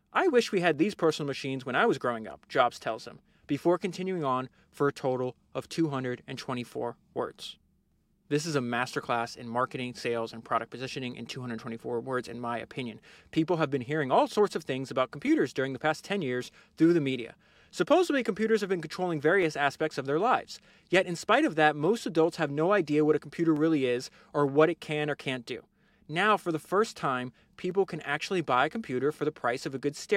I wish we had these personal machines when I was growing up, Jobs tells him, before continuing on for a total of 224 words. This is a masterclass in marketing, sales, and product positioning in 224 words, in my opinion. People have been hearing all sorts of things about computers during the past 10 years through the media. Supposedly, computers have been controlling various aspects of their lives. Yet, in spite of that, most adults have no idea what a computer really is or what it can or can't do. Now, for the first time, people can actually buy a computer for the price of a good